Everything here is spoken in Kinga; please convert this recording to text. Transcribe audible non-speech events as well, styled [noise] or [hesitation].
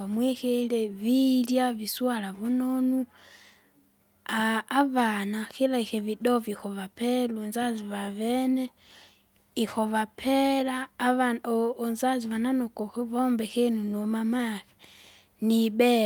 mwikili virya viswala vunonu, [hesitation] avana kila kividovi ukuvapele unzazi vavene. [noise] Ikuvapela avan u- unzazi [noise] vananuku ukuvomba ikinu numamagi, nibela